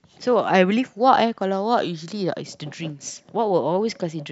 so I really Wak eh kalau Wak is usually the drinks Wak will always kasih